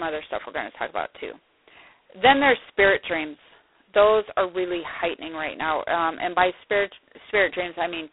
other stuff we're going to talk about too. Then there's spirit dreams. Those are really heightening right now. Um, and by spirit spirit dreams, I mean